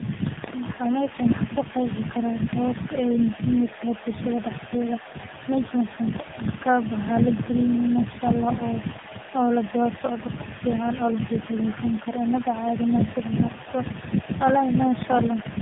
waxaan meeshan kuqeexi karaa muhimada beerashada bulshdada walahi masha allhaidoo kale waa muhiim in ganacsatada badarka ay yeeshaan aqoon ku saabsan baahida suuqyada dibadda taas oo ka caawin karta inay beegsadaan dalal gaar ah oo raadinaya noocyada badarka ee kenya kasoo saarto sida galleyda, sarreenka, iyo masagada